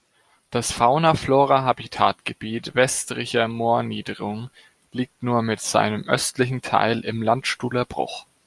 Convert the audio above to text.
Das Fauna-Flora-Habitat-Gebiet Westricher Moorniederung liegt nur mit seinem östlichen Teil im Landstuhler Bruch.